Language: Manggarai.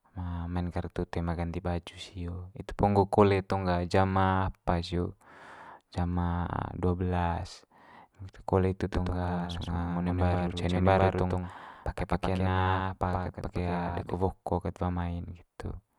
manga maen kartu toe ma ganti baju sio. Itu po nggo kole tong ga jam apa sio jam duabelas. Eme nggitu kole itu tong ga langsung ngo one mbaru, cai one mbaru tong pake pakian apa ket pake deko wokok ket wa mai'n nggitu.